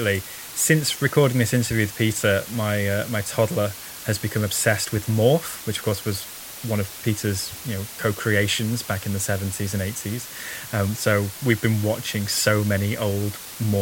Since recording this interview with Peter, my uh, my toddler has become obsessed with Morph, which of course was one of Peter's you know co-creations back in the 70s and 80s. Um, so we've been watching so many old